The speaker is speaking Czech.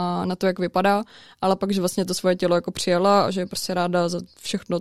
na, na to, jak vypadá, ale pak, že vlastně to svoje tělo jako přijela a že je prostě ráda za všechno,